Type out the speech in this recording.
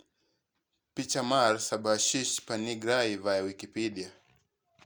picha mar Subhashish Panigrahi via Wikimedia (CC BY-SA